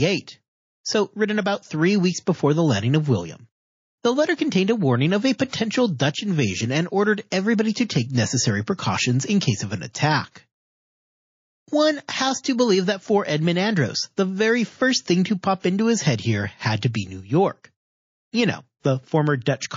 so written about three weeks before the landing of William. The letter contained a warning of a potential Dutch invasion and ordered everybody to take necessary precautions in case of an attack. One has to believe that for Edmund Andros, the very first thing to pop into his head here had to be New York. You know, the former Dutch